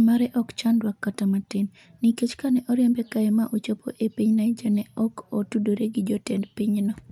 mare ok chandwa kama matin nikech kane oriembe kae ma ochopo e piny Niger ne okm otudore gi jotend pinyno.